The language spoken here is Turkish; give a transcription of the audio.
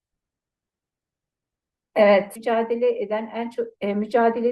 Evet, mücadele eden en çok e, mücadelede